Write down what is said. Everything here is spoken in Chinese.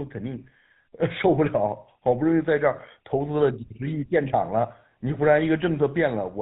们肯定 呃受不了。好不容易在这儿投资了几十亿建厂了。你忽然一个政策变了，我